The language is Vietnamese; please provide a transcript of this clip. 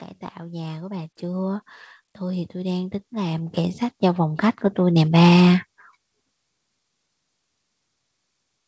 cải tạo nhà của bà chưa? Tôi thì tôi đang tính làm kệ sách cho phòng khách của tôi nè ba.